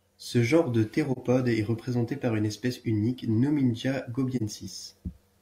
Ce genre de théropodes est représenté par une espèce unique, Nomingia gobiensis.